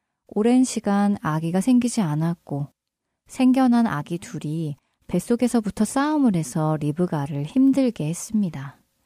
오랜 시간 아기가 생기지 않았고 생겨난 아기 둘이 뱃속에서부터 싸움을 해서 리브가를 힘들게 했습니다.